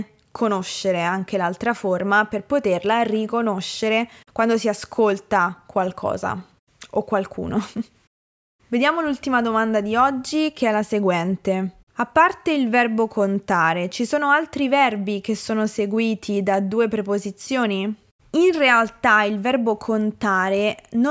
conoscere anche l'altra forma per poterla riconoscere quando si ascolta qualcosa o qualcuno. Vediamo l'ultima domanda di oggi che è la seguente. A parte il verbo contare, ci sono altri verbi che sono seguiti da due preposizioni? In realtà il verbo contare non